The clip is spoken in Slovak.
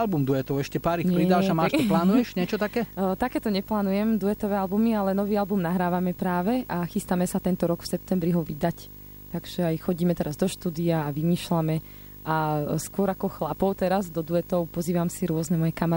album duetov, ešte pár ich pridáš a máš to, plánuješ niečo také? takéto neplánujem, duetové albumy, ale nový album nahrávame práve a chystáme sa tento rok v septembri ho vydať. Takže aj chodíme teraz do štúdia a vymýšľame a skôr ako chlapov teraz do duetov pozývam si rôzne moje